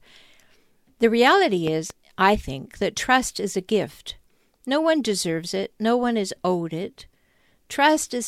The reality is, I think, that trust is a gift. No one deserves it, no one is owed it. Trust is